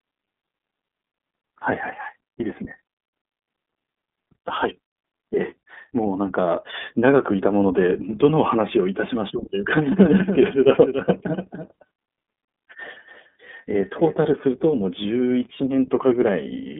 はい、はい、はい。いいですね。はい。ええ、もうなんか、長くいたもので、どの話をいたしましょうという感じなんですけれど、えートータルするともう11年とかぐらいに